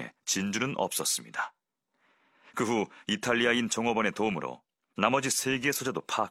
진주는 없었습니다. 그후 이탈리아인 종업원의 도움으로 나머지 세개의 소재도 파악할